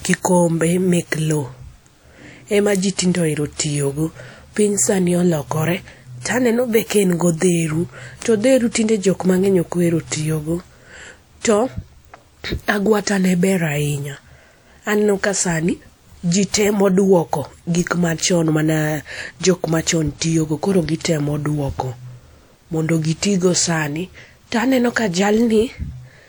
kikombe mek lowo ema jitinde ohero tiyo go. Piny sani olokore. To aneno be ka en gi odheru. To odheru tinde jok mang'eny ok ohero tiyogo. To agwata ne ber ahinya, aneno kasani ji temo duoko gik machon mane jok machon tiyogo koro gitemo duoko modo gitigo sani. To aneno ka jalni